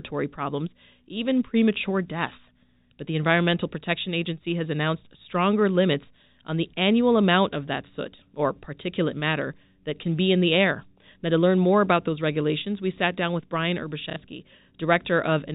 problems, even premature death. But the Environmental Protection Agency has announced stronger limits on the annual amount of that soot, or particulate matter, that can be in the air. Now, to learn more about those regulations, we sat down with Brian Urbaszewski, Director of